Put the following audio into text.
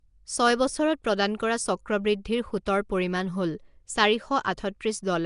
ছয় বছৰত প্ৰদান কৰা চক্ৰবৃদ্ধিৰ সুতৰ পৰিমাণ হ'ল চাৰি শ আঠত্ৰিছ